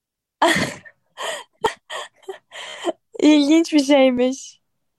İlginç bir şeymiş.